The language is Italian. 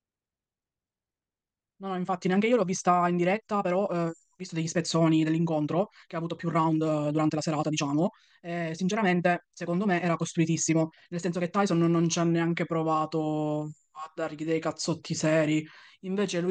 No, no, infatti neanche io l'ho vista in diretta, però eh, ho visto degli spezzoni dell'incontro che ha avuto più round eh, durante la serata, diciamo. E, sinceramente, secondo me era costruitissimo, nel senso che Tyson non ci ha neanche provato a dargli dei cazzotti seri, invece lui